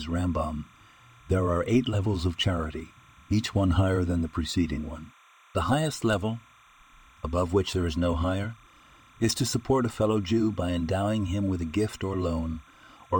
Rambam, there are eight levels of charity, each one higher than the preceding one. The highest level, above which there is no higher, is to support a fellow Jew by endowing him with a gift or loan, or